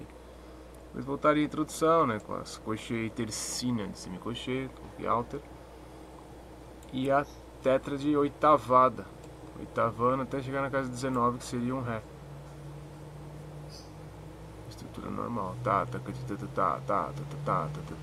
Depois voltaria a introdução, né? Com as cocheia e tercina de semicocheia, com alter. E a tetra de oitavada. Oitavando até chegar na casa 19, que seria um Ré. Estrutura normal. Tá, tá, tá, tá, tá, tá, tá, tá, tá,